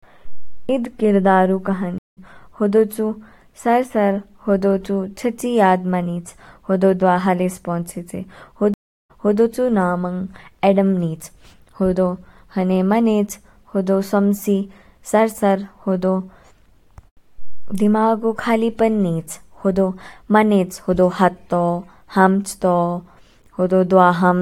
ईद किरदार ऊ कहानी होदो सार सार होदो चू छची याद मानिच। होदो दवा हलिस पोंचेचे, होदो चू नामंग एडम नीच, होदो हने मनेच होदो सोमसी सार सार, होदो दिमाग ऊ खलीपन नीच। होदो मनेच होदो हात तो, हामच तो, होदो दवा